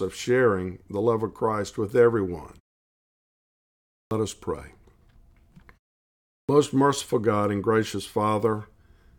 of sharing the love of Christ with everyone. Let us pray. Most merciful God and gracious Father,